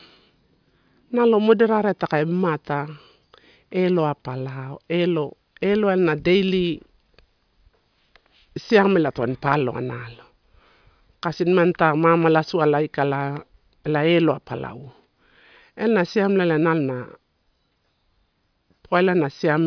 nao moderate taka mamata, eloai pa lao, elo, eloai na daily siamela pampa aloa nalo. Kasi nimani ita mamalasuala aikala ela eloai pa lauou, ena siamela nalo na, poana siamela